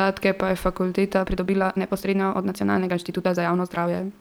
podatke pa je fakulteta pridobila neposredno od Nacionalnega inštituta za javno zdravje.